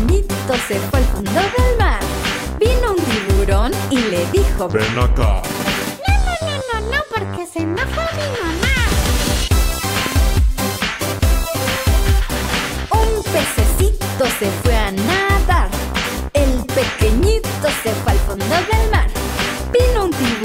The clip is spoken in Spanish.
pequeñito se fue al fondo del mar. Vino un tiburón y le dijo: Ven acá. No, no, no, no, no, porque se enoja mi mamá. se fue a nadar. El pequeñito se fue al fondo del mar. Vino un